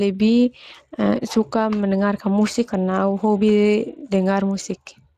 lebih suka mendengarkan musik karna au hobi dengar musik.